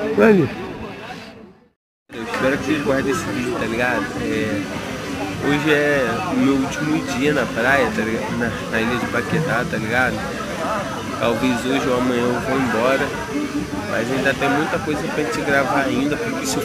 Olha ali. Eu espero que você guardem esse vídeo, tá ligado? É... Hoje é meu último dia na praia, tá ligado? Na, na ilha de Paquetá, tá ligado? Talvez hoje ou amanhã eu vou embora. Mas ainda tem muita coisa pra te gravar ainda. Porque se eu